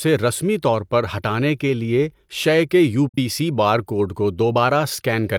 رسمی طور پر ہٹانے کے لیے شے کے U P C barcode کو دوبارہ اسکین